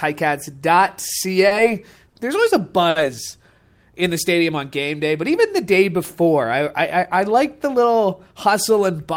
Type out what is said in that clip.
ticats.ca. There's always a buzz in the stadium on game day, but even the day before, I, I, I like the little hustle and